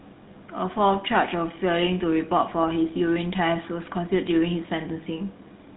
a fourth charge of failing to report for his urine test was considered during his sentencing